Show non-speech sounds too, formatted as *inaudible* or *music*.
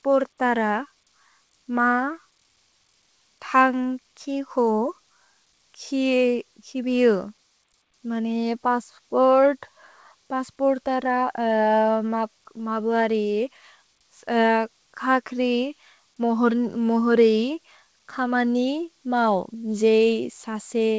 पस्पोर्तर म थन्ग् किहो किए किबिउ। मने *hesitation* पस्पोर्तर म ब्वरि खक्रि मोहोरि खमनि मओ जेइ ससे